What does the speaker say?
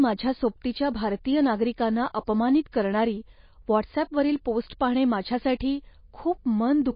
माझ्या सोबतीच्या भारतीय नागरिकांना अपमानित करणारी व्हॉटसॲपवरील पोस्ट पाहणे माझ्यासाठी खूप मन